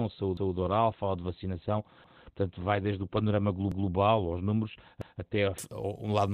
saúde oral, fala de vacinação, portanto vai desde o panorama global aos números até a, a, um lado